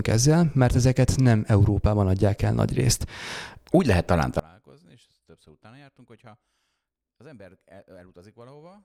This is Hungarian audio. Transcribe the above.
ezzel, mert ezeket nem Európában adják el nagy részt. Úgy lehet talán találkozni, és többször utána jártunk, hogyha az ember elutazik valahova,